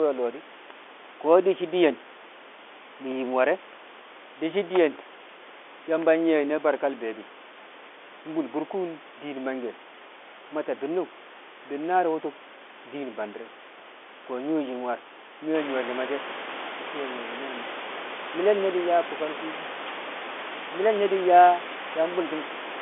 wu̱ a̱ lo̱o̱ di̱ ko̱ di̱ di̱ye̱n mi̱ yim wa̱re̱, di̱ shi̱ di̱ye̱n Yamba nyi̱ye̱ nyi̱ne̱ barka be̱e̱bi̱ bul burkuun di̱n mangke. mwata bi̱nu̱ng bi̱nnaar wṵtṵb din bandi̱re̱ ko̱ nyi war, nyi̱ nyṵwo̱ li̱ma̱ she̱, shi̱ nwe̱ nyṵwo̱l me̱. Mi̱le̱ ye nyaa kusa mi̱le̱ yang yang bulkin